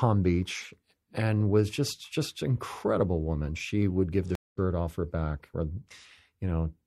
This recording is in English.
Palm Beach and was just just incredible woman. She would give the shirt off her back, or, you know,